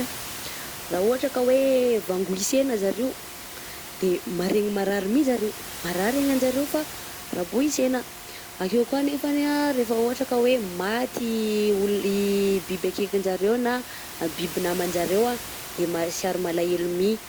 a raha ohatra ka hoe vangointsena zario de maregny marary mi zario marary egnanjario fa rabointsena ,akeo koà nefany an rehefa ohatra ka hoe maty i olo- biby akekinjareo na biby namanjareo a de mahatsiaro malaelo mi